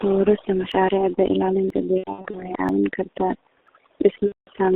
Abuurista mashaariicda ilaalinta deegaanka waxay caawin kartaa dhimista